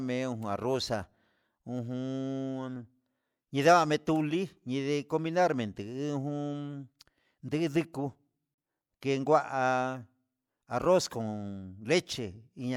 me njun arroz xa'a ujun yinda metuli inde comindar mente hí jun ndidikuu en ngua arroz con leche iña